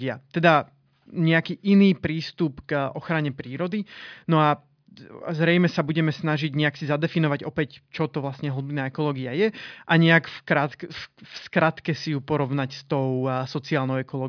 Teda nejaký iný prístup k ochrane prírody. No a zrejme sa budeme snažiť nejak si zadefinovať opäť, čo to vlastne hlbina ekológia je a nejak v, krátk, v, v skratke si ju porovnať s tou sociálnou ekológiou,